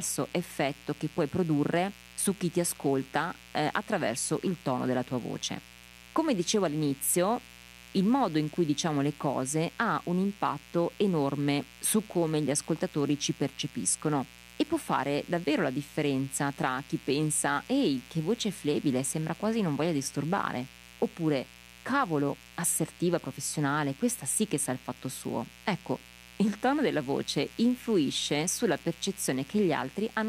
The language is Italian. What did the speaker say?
diverso effetto che puoi produrre su chi ti ascolta eh, attraverso il tono della tua voce. Come dicevo all'inizio, il modo in cui diciamo le cose ha un impatto enorme su come gli ascoltatori ci percepiscono e può fare davvero la differenza tra chi pensa ehi, che voce flebile, sembra quasi non voglia disturbare, oppure Cavolo, assertiva, professionale, questa sì che sa il fatto suo. Ecco, il tono della voce influisce sulla percezione che gli altri hanno